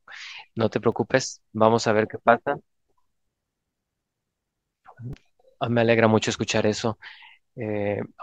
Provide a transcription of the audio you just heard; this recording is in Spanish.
no te preocupes, vamos a ver qué pasa. Ah, me alegra mucho escuchar eso. Eh,